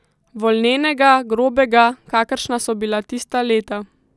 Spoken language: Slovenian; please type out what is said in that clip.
Volnenega, grobega, kakršna so bila tista leta.